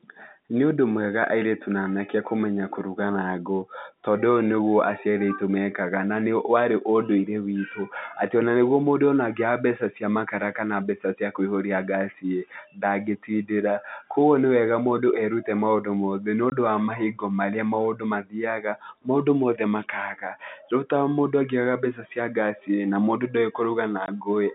Nĩ ũndũ mwega airĩtu na anake kĩmenya kũruga na ngũ tondũ ũyũ nĩguo aciari aitũ mekaga na nĩ warĩ ũndũire witũ, atĩ ona nĩguo mũndũ ona angĩaga mbeca cia makara kana mbeca cia kũihũria ngaci-ĩ ndangĩtindĩra. Kuoguo nĩ wega mũndũ erute maũndũ mothe nĩũndũ wa mahingo marĩa maũndũ mathiaga maũndũ mothe makaga. Rĩu ta mũndũ angĩaga mbeca cia ngaci-ĩ, na mũndũ ndoĩ kũruga na ngũ-ĩ